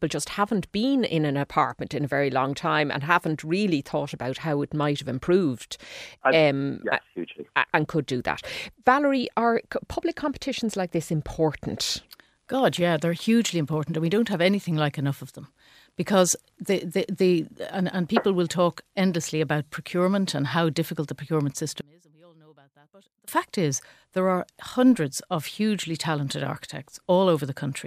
just haven't been in an apartment in a very long time and haven't really thought about how it might have improved, um, yes, hugely. and could do that. Valerie, are public competitions like this important? God, yeah, they're hugely important, and we don't have anything like enough of them because the, the, the and, and people will talk endlessly about procurement and how difficult the procurement system is, and we all know about that. But the fact is, there are hundreds of hugely talented architects all over the country,